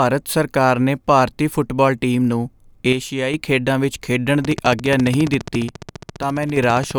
ਭਾਰਤ ਸਰਕਾਰ ਨੇ ਭਾਰਤੀ ਫੁੱਟਬਾਲ ਟੀਮ ਨੂੰ ਏਸ਼ੀਆਈ ਖੇਡਾਂ ਵਿੱਚ ਖੇਡਣ ਦੀ ਆਗਿਆ ਨਹੀਂ ਦਿੱਤੀ ਤਾਂ ਮੈਂ ਨਿਰਾਸ਼